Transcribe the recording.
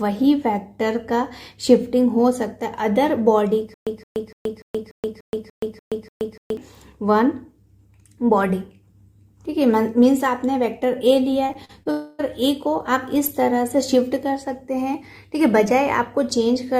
वही फैक्टर का शिफ्टिंग हो सकता है अदर बॉडी वन बॉडी ठीक है मीन्स आपने वेक्टर ए लिया है तो ए को आप इस तरह से शिफ्ट कर सकते हैं ठीक है बजाय आपको चेंज